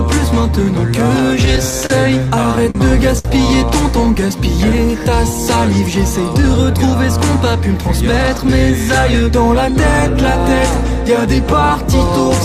plus maintenant que j'essaye Arrête de gaspiller ton temps, gaspiller ta salive J'essaye de retrouver ce qu'on pas pu me transmettre Mes aïeux dans la tête, la tête Y'a des parties oh.